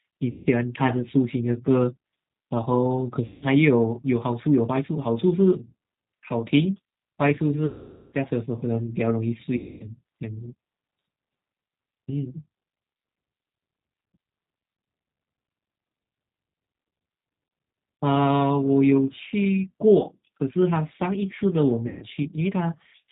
你喜欢他的抒情的歌，然后可还有有好处有坏处，好处是好听，坏处是驾车的时候可能比较容易睡这样子。嗯，啊、我有去过，可是他上一次的我没去，因为他